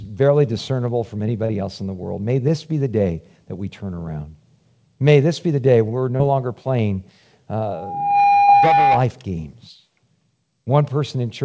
barely discernible from anybody else in the world. May this be the day that we turn around. May this be the day we're no longer playing uh, double life games one person in